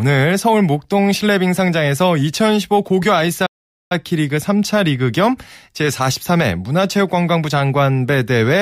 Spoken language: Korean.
오늘 서울 목동 실내 빙상장에서 2015 고교 아이스하키 리그 3차 리그 겸 제43회 문화체육관광부 장관배 대회